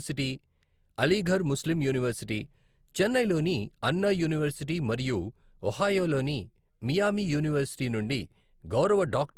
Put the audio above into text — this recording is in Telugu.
అలీఘర్ ముస్లిం యూనివర్శిటీ, చెన్నైలోని అన్నా యూనివర్శిటీ మరియు ఒహియోలోని మియామి యూనివర్శిటీ నుండి గౌరవ